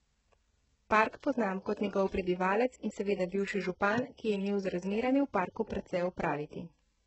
Park poznam kot njegov prebivalec in seveda bivši župan, ki je imel z razmerami v parku precej opraviti.